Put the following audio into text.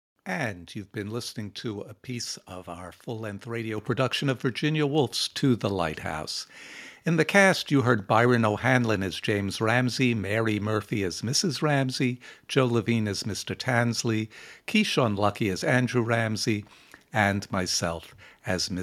And you've been listening to a piece of our full length radio production of Virginia Woolf's To the Lighthouse. In the cast, you heard Byron O'Hanlon as James Ramsay, Mary Murphy as Mrs. Ramsay, Joe Levine as Mr. Tansley, Keyshawn Lucky as Andrew Ramsay, and myself as